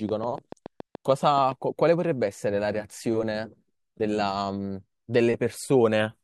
no? Cosa, qu- quale potrebbe essere la reazione della, mh, delle persone